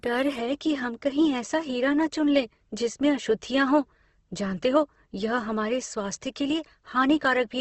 डर है कि हम कहीं ऐसा हीरा न चुन लें जिसमें अशुद्धियाँ हो। जानते हो, यह हमारे स्वास्थ्य के लिए हानिकारक भी